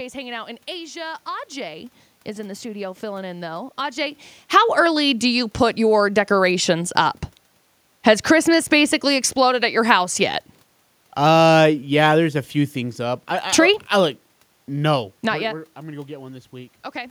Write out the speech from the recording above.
hanging out in Asia. AJ is in the studio filling in, though. AJ, how early do you put your decorations up? Has Christmas basically exploded at your house yet? Uh, yeah, there's a few things up. I, Tree? I, I, I like, no. Not we're, yet. We're, I'm going to go get one this week. Okay.